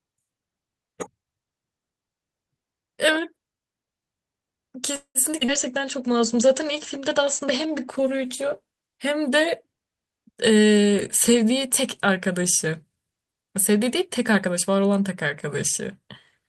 Evet kesinlikle gerçekten çok masum. Zaten ilk filmde de aslında hem bir koruyucu hem de Ee, sevdiği tek arkadaşı. Sevdiği değil tek arkadaş. Var olan tek arkadaşı.